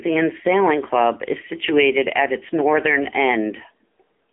Corinthians sailing club is situated at its northern end.